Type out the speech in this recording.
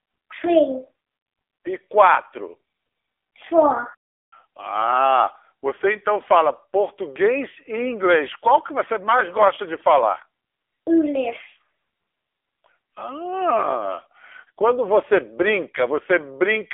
Three. E quatro? Four. Ah, você então fala português e inglês. Qual que você mais gosta de falar? Inglês. Ah! Quando você brinca, você brinca